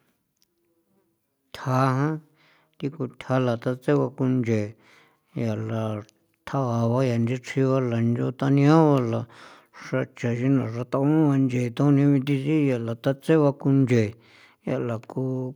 thjaa jan thiku thjala ta tse ba kunchee jeela thjao ba inchi chrji ba lanchio tania bala xra chayini xra tao nchee taon nithixi yala ta tsee ba kunchee yela ku